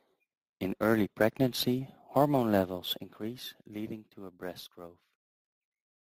In early pregnancy, hormone levels increase, leading to breast growth.